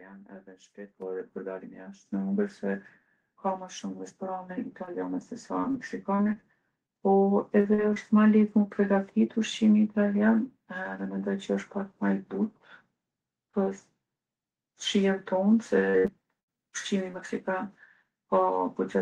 edhe n'shpi, po edhe kur dalim jashtë me hongër se ka ma shumë restorane italiane sesa meksikane. Po edhe osht ma lehtë mu pregatitë ushqimi italian edhe mendoj që osht pak ma i butë për shijen tonë se ushqimi meksikan ka goxha